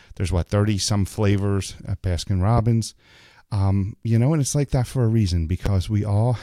there's what 30 some flavors at Baskin Robbins. Um, you know, and it's like that for a reason because we all